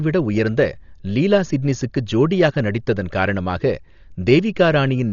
உயர்ந்த லீலா சிட்னிஸுக்கு ஜோடியாக நடித்ததன் காரணமாக தேவிகா ராணியின்